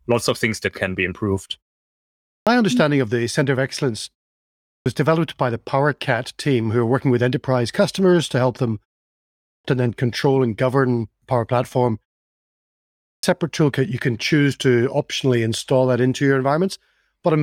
lots of things that can be improved. my understanding of the Center of Excellence was developed by the PowerCat team who are working with enterprise customers to help them and then control and govern Power Platform. separate toolkit. You can choose to optionally install that into your environments. But I'm,